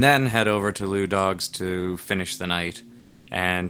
then head over to Lou Dogs to finish the night and